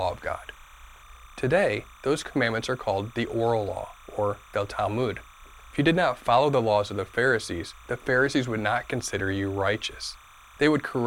law of God. Today, those commandments are called the Oral Law, or the Talmud. If you did not follow the laws of the Pharisees, the Pharisees would not consider you righteous. They would